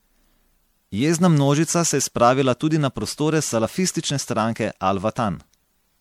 Jezna množica se je spravila tudi na prostore salafistične stranke al Vatan.